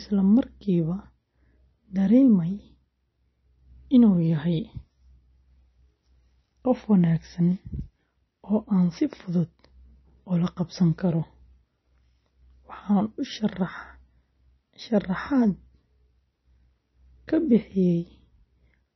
isla markiiba dareemay inuu yahay qof wanaagsan oo aan si fudud ula qabsan karo. Waxa uu sharaxaad ka bixiyay